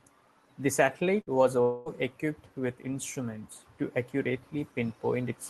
The satellite was equipped with instruments to accurately pinpoint its